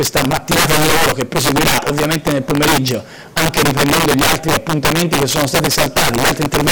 questa mattinata di lavoro che proseguirà ovviamente nel pomeriggio, anche riprendendo gli altri appuntamenti che sono stati saltati, gli altri interventi